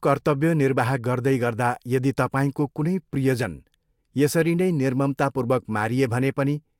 कर्तव्य निर्वाह गर्दैगर्दा यदि तपाईँको कुनै प्रियजन यसरी नै निर्ममतापूर्वक मारिए भने पनि